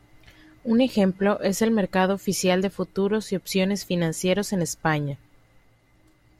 Un ejemplo es el Mercado Oficial de Futuros y Opciones Financieros en España.